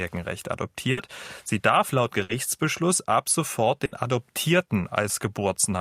Minderjährigenrecht adoptiert. Sie darf laut Gerichtsbeschluss ab sofort den Adoptierten als Geburtsnamen